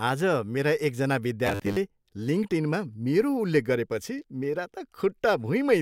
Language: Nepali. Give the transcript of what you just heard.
आज मेरा एकजना विद्यार्थीले लिङ्कडइनमा मेरो उल्लेख गरेपछि मेरा त खुट्टा भुईँमै